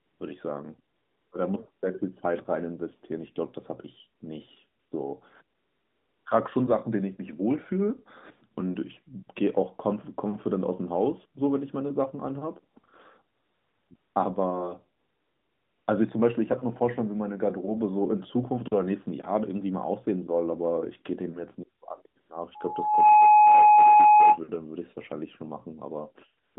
würde ich sagen. Da musst du sehr viel Zeit rein investieren. Ich glaube, das habe ich nicht so trage schon Sachen, denen ich mich wohlfühle. Und ich gehe auch conf confident aus dem Haus, so wenn ich meine Sachen anhab. Aber, also ich zum Beispiel, ich habe eine Vorstellung, wie meine Garderobe so in Zukunft oder nächsten Jahren irgendwie mal aussehen soll, aber ich gehe dem jetzt nicht so aktiv nach. Ich glaube, das kommt mit der Zeit. Also hätte ich das Geld, würde, dann würde ich es wahrscheinlich schon machen, aber ist